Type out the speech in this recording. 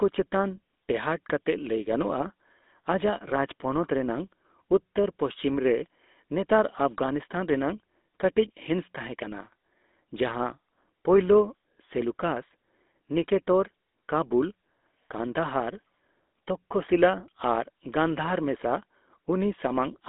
ᱪᱮᱛᱟᱱ ᱴᱮᱸᱦᱟᱰ ᱠᱟᱛᱮ ᱞᱟᱹᱭ ᱜᱟᱱᱚᱜᱼᱟ, ᱟᱡᱟᱜ ᱨᱟᱡᱽ ᱯᱚᱱᱚᱛ ᱨᱮᱱᱟᱜ ᱩᱛᱛᱚᱨᱼᱯᱚᱪᱷᱤᱢ ᱨᱮ ᱱᱮᱛᱟᱨ ᱟᱯᱷᱜᱟᱱᱤᱥᱛᱟᱱ ᱨᱮᱱᱟᱜ ᱠᱟᱴᱤᱪ ᱦᱤᱸᱥ ᱛᱟᱦᱮᱸ ᱠᱟᱱᱟ ᱡᱟᱦᱟ ᱯᱟᱹᱭᱞᱟᱹ ᱥᱮᱞᱩᱠᱟᱥ ᱱᱤᱠᱮᱴᱚᱨ ᱠᱟᱹᱵᱩᱞ, ᱠᱟᱱᱫᱟᱦᱟᱨ, ᱛᱚᱠᱠᱷᱚᱥᱤᱞᱟᱹ ᱟᱨ ᱜᱟᱱᱫᱷᱟᱨ ᱢᱮᱥᱟ ᱩᱱᱤᱭ ᱥᱟᱢᱟᱝ